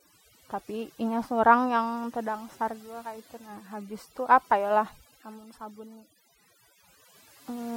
tapi inya sorang yang tedangsar jua kaitu nah habis tu apa yo lah amun sabun ni